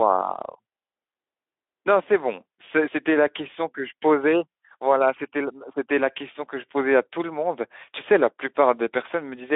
Waouh. Non, c'est bon. C'est- C'était la question que je posais. Voilà, c'était, c'était la question que je posais à tout le monde. Tu sais, la plupart des personnes me disaient,